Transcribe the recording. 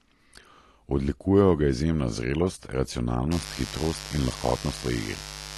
Odlikujejo ga izjemna zrelost, racionalnost, hitrost in lahkotnost v igri.